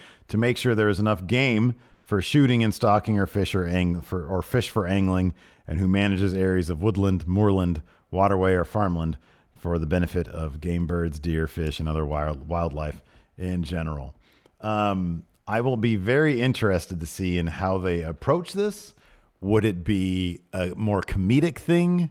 to make sure there is enough game for shooting and stalking or fish or, ang- for, or fish for angling, and who manages areas of woodland, moorland, waterway, or farmland for the benefit of game birds, deer, fish, and other wild, wildlife in general. Um, I will be very interested to see in how they approach this. Would it be a more comedic thing?